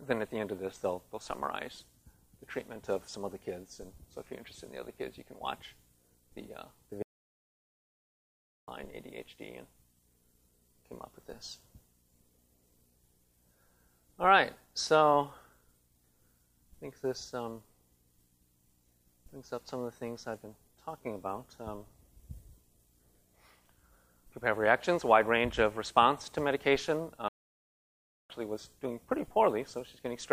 then at the end of this, they'll, they'll summarize the treatment of some other kids. And so if you're interested in the other kids, you can watch the, uh, the frontline ADHD and came up with this. All right, so I think this um, brings up some of the things I've been talking about. Um, people have reactions, wide range of response to medication. Uh, actually was doing pretty poorly, so she's getting straight